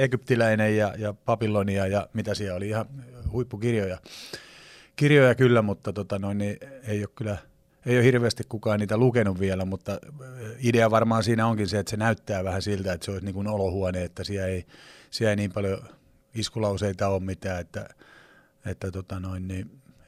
Egyptiläinen ja, ja Babylonia ja mitä siellä oli. Ihan huippukirjoja. Kirjoja kyllä, mutta tota noin, niin ei ole kyllä ei ole hirveästi kukaan niitä lukenut vielä, mutta eh, idea varmaan siinä onkin se, että se näyttää vähän siltä, että se olisi niin kuin olohuone, että siellä ei, siellä ei niin paljon iskulauseita ole mitään, että, että tota noin, niin